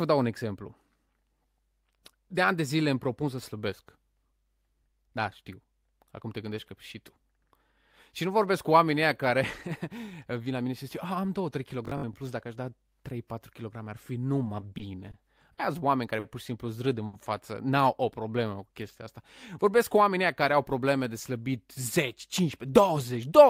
vă dau un exemplu. De ani de zile îmi propun să slăbesc. Da, știu. Acum te gândești că și tu. Și nu vorbesc cu oamenii aia care vin la mine și zic, ah, am 2-3 kg în plus, dacă aș da 3-4 kg ar fi numai bine. Aia sunt oameni care pur și simplu îți râd în față, n-au o problemă cu chestia asta. Vorbesc cu oamenii care au probleme de slăbit 10, 15, 20, 20